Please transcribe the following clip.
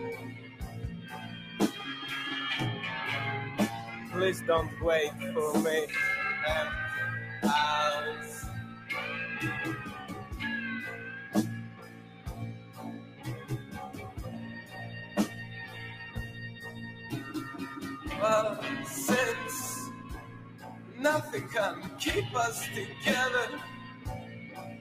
don't wait for me. And since nothing can keep us together,